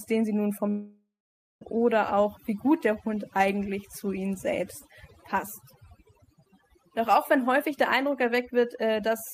ist, den sie nun vom oder auch wie gut der Hund eigentlich zu ihnen selbst passt. Doch auch wenn häufig der Eindruck erweckt wird, äh, dass